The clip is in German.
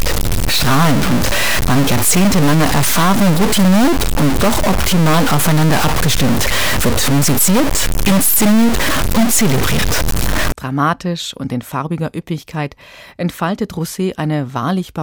strahlend und dank jahrzehntelanger Erfahrung routiniert und doch optimal aufeinander abgestimmt, wird musiziert, inszeniert und zelebriert. Dramatisch und in farbiger Üppigkeit entfaltet Rousset eine wahrlich